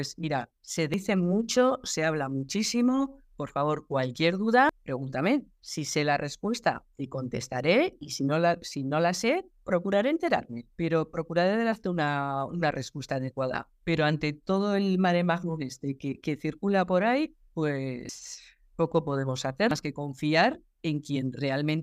es, mira, se dice mucho, se habla muchísimo, por favor, cualquier duda, pregúntame. Si sé la respuesta, te contestaré y si no la, si no la sé, procuraré enterarme, pero procuraré darte una, una respuesta adecuada. Pero ante todo el mare magnum este que, que circula por ahí, pues poco podemos hacer más que confiar en quien realmente,